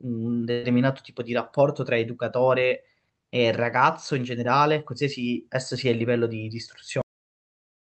un determinato tipo di rapporto tra educatore e ragazzo in generale, qualsiasi esso sia il livello di, di istruzione, elementari,